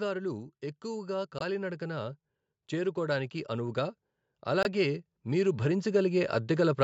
ఎక్కువగా కాలినడకన చేరుకోడానికి అనువుగా, అలాగే మీరు భరించగలిగే అద్దె గల